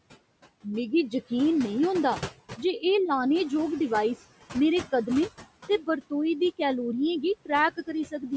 मिगी जकीन नेईं होंदा जे एह् लाने जोग डिवाइस मेरे कदमें ते बरतोई दी कैलोरियें गी ट्रैक करी सकदी